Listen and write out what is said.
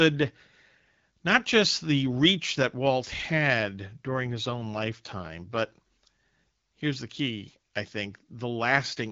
not just the reach that Walt had during his own lifetime, but here's the key, I think, the lasting